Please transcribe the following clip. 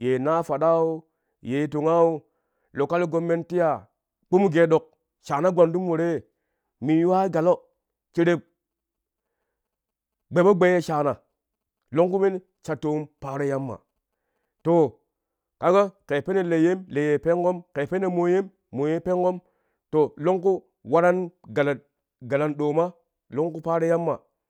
nafadau ye tongau lokal gomment tiya kpumu gee dok shaana gbandum woro ye min yuwaa galo shereb gbe po gbe shaana longku wea sha toom paaron yamma to ka ga ke peno leiyem leiye pengom ke peno moyem, moyem pengom to longku waran galan galan ɗooma longku paaro yamma